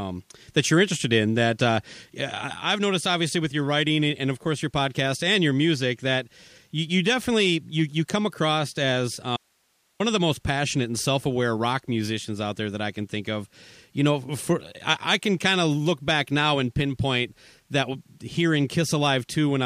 um, that you're interested in. That uh, I've noticed, obviously, with your writing and, of course your podcast and your music, that you, you definitely you you come across as um, one of the most passionate and self aware rock musicians out there that I can think of. You know, for I, I can kind of look back now and pinpoint that hearing Kiss Alive two when I